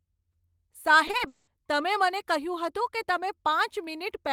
સાહેબ, તમે મને કહ્યું હતું કે તમે પાંચ મિનિટ